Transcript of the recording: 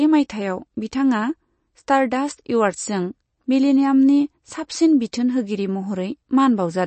माइथायाव, बिथाङा स्टारडास्ट एवार्ड्सजों 'मिलेनियामनि साबसिन बिथोन होगिरि' महरै मान बावजादों।